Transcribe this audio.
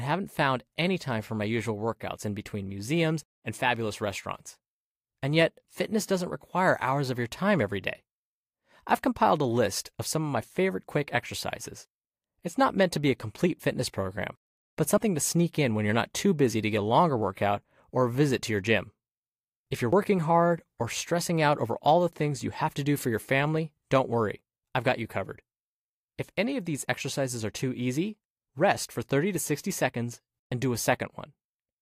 haven't found any time for my usual workouts in between museums and fabulous restaurants. And yet, fitness doesn't require hours of your time every day. I've compiled a list of some of my favorite quick exercises. It's not meant to be a complete fitness program, but something to sneak in when you're not too busy to get a longer workout or a visit to your gym. If you're working hard or stressing out over all the things you have to do for your family, don't worry. I've got you covered. If any of these exercises are too easy, rest for 30 to 60 seconds and do a second one.